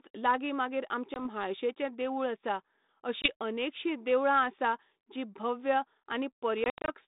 लागीं मागीर आमचें म्हाळशेचें देवूळ आसा अशी अनेकशीं देवळां आसा जी भव्य आनी पर्यटक